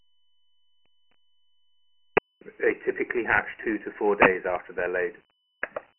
They typically hatch two to four days after they are laid.